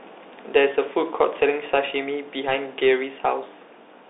There's A Food Court Selling Sashimi behind Garey's House